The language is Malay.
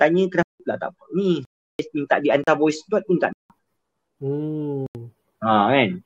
tanya kenapa pula tak apa. Ni minta di hantar voice note pun tak Hmm. Ha kan.